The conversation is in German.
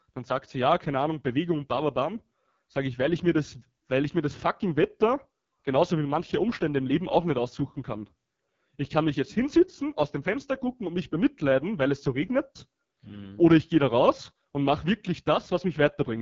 Dann sagt sie, ja, keine Ahnung, Bewegung, bababam. Sage ich, weil ich mir das, weil ich mir das fucking Wetter, genauso wie manche Umstände im Leben, auch nicht aussuchen kann. Ich kann mich jetzt hinsitzen, aus dem Fenster gucken und mich bemitleiden, weil es so regnet. Hm. Oder ich gehe da raus und mache wirklich das, was mich weiterbringt.